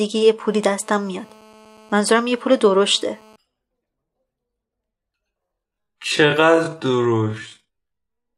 دیگه یه پولی دستم میاد منظورم یه پول درشته چقدر درشت